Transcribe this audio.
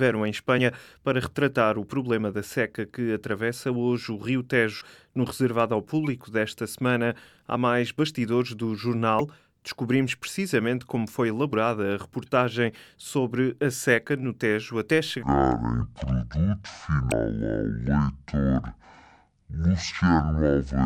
em Espanha para retratar o problema da seca que atravessa hoje o Rio Tejo. No reservado ao público desta semana, há mais bastidores do jornal Descobrimos precisamente como foi elaborada a reportagem sobre a seca no Tejo até chegar em produto final ao leitor. Luciano